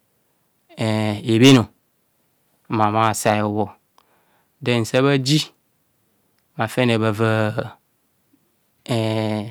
ee ebhen mmabhasa he hubho den sabhaji bhafene bhava ee